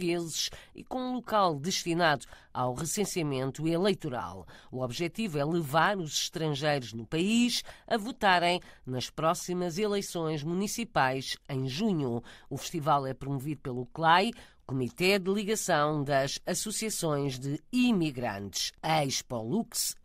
portugueses e com um local destinado ao recenseamento eleitoral. O objetivo é levar os estrangeiros no país a votarem nas próximas eleições municipais em junho. O festival é promovido pelo CLAI, Comitê de Ligação das Associações de Imigrantes. A Expo Lux